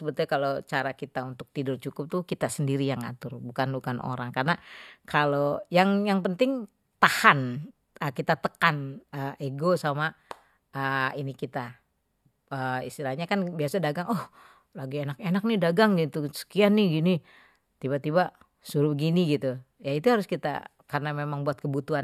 sebetulnya kalau cara kita untuk tidur cukup tuh kita sendiri yang ada bukan bukan orang karena kalau yang yang penting tahan kita tekan ego sama ini kita istilahnya kan biasa dagang oh lagi enak-enak nih dagang gitu sekian nih gini tiba-tiba suruh gini gitu ya itu harus kita karena memang buat kebutuhan